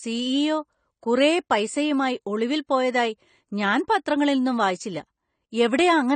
CEO. കുറെ പൈസയുമായി ഒളിവിൽ പോയതായി ഞാൻ പത്രങ്ങളിലൊന്നും വായിച്ചില്ല. എവിടെയാ അങനെ